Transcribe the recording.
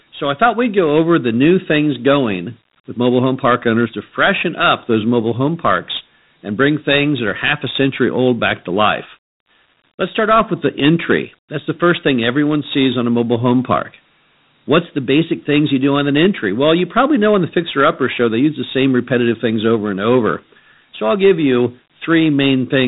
So I thought we'd go over the new things going with mobile home park owners to freshen up those mobile home parks and bring things that are half a century old back to life. Let's start off with the entry. That's the first thing everyone sees on a mobile home park. What's the basic things you do on an entry? Well, you probably know on the Fixer Upper show, they use the same repetitive things over and over. So I'll give you three main things